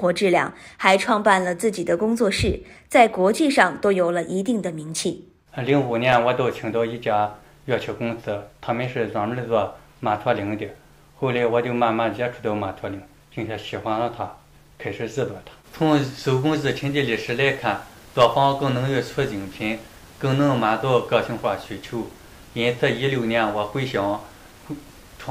活质量，还创办了自己的工作室，在国际上都有了一定的名气。零五年，我到青岛一家乐器公司，他们是专门做曼陀铃的，后来我就慢慢接触到曼陀铃，并且喜欢了它，开始制作它。从手工制琴的历史来看，作坊更能做出精品，更能满足个性化需求，因此一六年我回乡。创